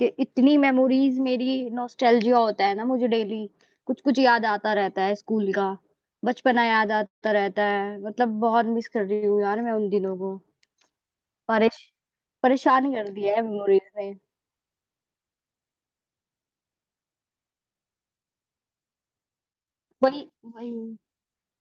के इतनी मेमोरीज मेरी नॉस्टैल्जिया होता है ना मुझे डेली कुछ कुछ याद आता रहता है स्कूल का बचपना याद आता रहता है मतलब बहुत मिस कर रही हूँ यार मैं उन दिनों को परेश परेशान कर दिया है मेमोरीज ने वही वही